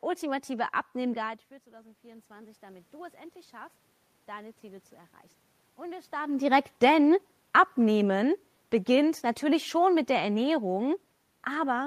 ultimative Abnehmguide für 2024, damit du es endlich schaffst, deine Ziele zu erreichen. Und wir starten direkt, denn Abnehmen beginnt natürlich schon mit der Ernährung, aber